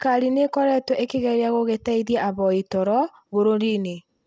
thirikari nĩ ĩkoretwo ĩkĩgeria gũgĩteithia ahoi toro bũrũriinĩ